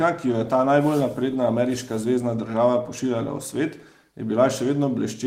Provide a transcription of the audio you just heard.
ki jo je ta najbolj napredna ameriška zvezna država pošiljala v svet, je bila še vedno bleščeča